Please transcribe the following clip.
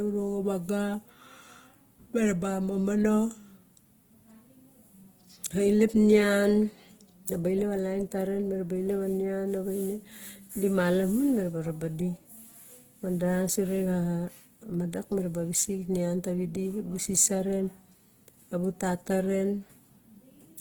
uro xa vaga meraba momonong ailep nian taba ilep a lain taren miraba ilep a nian avaien di malamon meraba raba di. Van das ure xa madak mera ba visik man tavidi abu sisa nen abu tata ren.